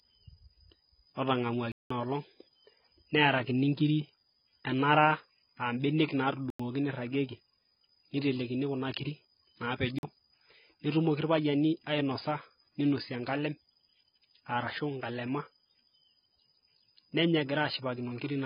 otang'amuaki eno olong'.neerakini nkiri, enara, naa mbenek naatudung'uoki, nirang'ieki, nitelekini kuna kiri, naapejo, netumoki irpayiani ainosa, ninosie enkalem, arashuu inkalema, nenya egira ashipakino nkiri